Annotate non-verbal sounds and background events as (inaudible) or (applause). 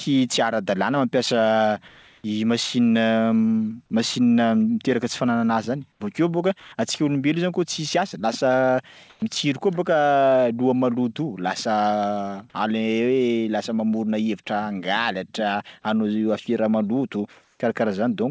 tsy ara-dalàna mampiasa i machine a machine a miteraka tsy fananan'asa zany bôkeo bôka antsika olombelo io zany kô tsisy asa lasa mitsiry koa bôka loha maloto io lasa ami- (hesitation) lasa mamorona hevitra hangalatra, hanao afera maloto, karakaraha zany